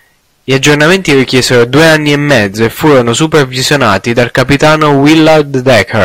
Gli aggiornamenti richiesero due anni e mezzo e furono supervisionati dal capitano Willard Decker.